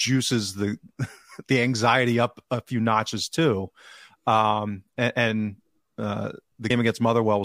juices the the anxiety up a few notches too. Um, and, and uh, the game against Motherwell was